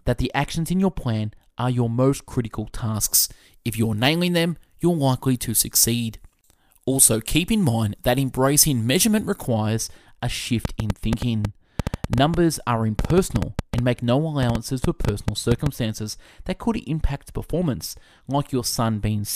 that the actions in your plan are your most critical tasks. If you're nailing them, you're likely to succeed. Also, keep in mind that embracing measurement requires a shift in thinking. Numbers are impersonal and make no allowances for personal circumstances that could impact performance, like your son being